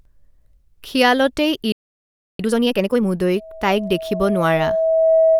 খিয়ালতেই ইদুজনীয়ে কেনেকৈ মুদৈক তাইক দেখিব নোৱাৰা